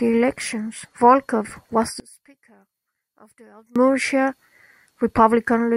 elections, Volkov was the speaker of the Udmurtia Republican